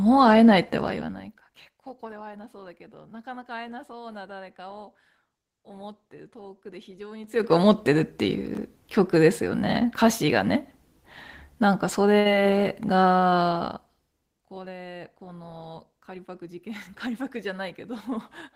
もう会えないっては言わないか結構これは会えなそうだけどなかなか会えなそうな誰かを思ってる遠くで非常に強く思ってるっていう曲ですよね歌詞がね。なんかそれがこれこのリパク事件リ パクじゃないけど